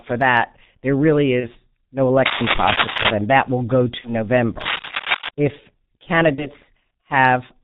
for that, there really is no election process for them. That will go to November. If candidates have